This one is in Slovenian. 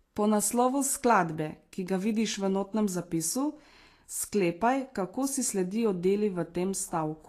Po naslovu skladbe, ki ga vidiš v notnem zapisu, sklepaj, kako si sledijo deli v tem stavku.